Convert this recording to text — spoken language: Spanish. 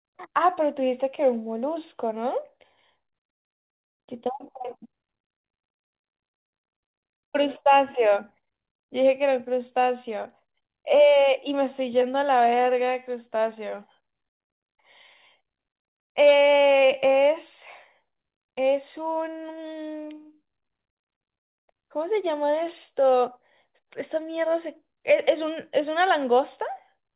Ah, pero tú dijiste que era un molusco, ¿no? Tito, un crustáceo. Yo dije que era un crustáceo. Eh, y me estoy yendo a la verga de crustáceo. Eh, es. Es un. ¿Cómo se llama esto? Esta mierda se... ¿Es, es un, es una langosta?